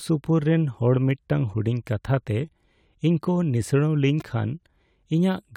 ᱥᱩᱨᱥᱩᱯᱩᱨ ᱨᱮᱱ ᱦᱚᱲ ᱢᱤᱫᱴᱟᱝ ᱦᱩᱰᱤᱧ ᱠᱟᱛᱷᱟ ᱛᱮ ᱤᱧ ᱠᱚ ᱱᱤᱥᱲᱟᱹᱣ ᱞᱤᱧ ᱠᱷᱟᱱ ᱤᱧᱟᱹᱜ